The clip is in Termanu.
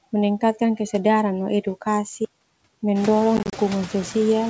Meningkatkan kesadaran no edukasi, mendorong dukungan sosial